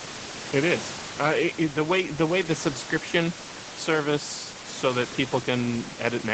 It is. Uh, it, the way the way the subscription service so that people can edit